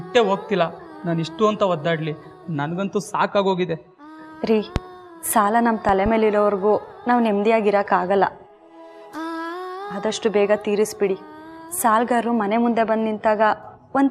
ಬಿಟ್ಟೆ ಹೋಗ್ತಿಲ್ಲ ನಾನು ಇಷ್ಟು ಅಂತ ಒದ್ದಾಡಲಿ ನನಗಂತೂ ಸಾಕಾಗೋಗಿದೆ ರೀ ಸಾಲ ನಮ್ಮ ತಲೆ ಮೇಲಿರೋವರೆಗೂ ನಾವು ಆಗಲ್ಲ ಆದಷ್ಟು ಬೇಗ ತೀರಿಸ್ಬಿಡಿ ಸಾಲ್ಗಾರರು ಮನೆ ಮುಂದೆ ಬಂದು ನಿಂತಾಗ